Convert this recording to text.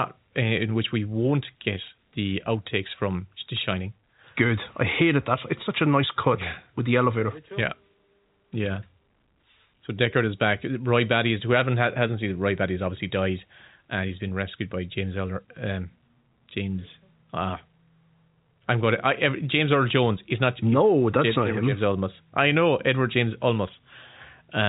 not uh, in which we won't get the outtakes from The Shining. Good. I hated that. It's such a nice cut yeah. with the elevator. Yeah. Yeah. So Deckard is back. Roy Batty is who haven't hasn't seen it. Roy Batty's obviously died, and he's been rescued by James Eller. Um, James. Ah. I'm going to I, James Earl Jones. He's not. No, that's James, not him. James Olmos. I know Edward James Olmos.